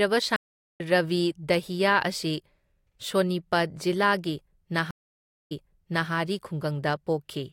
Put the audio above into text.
ꯂꯩꯔꯕ ꯔꯕꯤ ꯗꯍꯤꯌꯥ ꯑꯁꯤ ꯁꯣꯅꯤꯄꯠ ꯖꯤꯂꯥꯒꯤ ꯅꯥꯍꯔꯤ ꯈꯨꯡꯒꯪꯗ ꯄꯣꯛꯈꯤ꯫